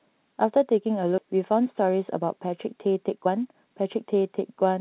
after taking a look we found stories about Patrick Tay Teck Guan Patrick Tay Teck Guan